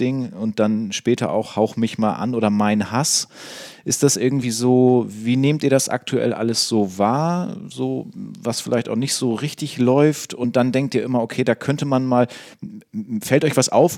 Ding und dann später auch Hauch mich mal an oder Mein Hass. Ist das irgendwie so, wie nehmt ihr das aktuell alles so wahr, so was vielleicht auch nicht so richtig läuft und dann denkt ihr immer, okay, da könnte man mal, fällt euch was auf